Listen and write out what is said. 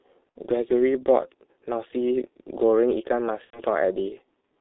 Greggory bought Nasi Goreng Ikan Masin For Eddie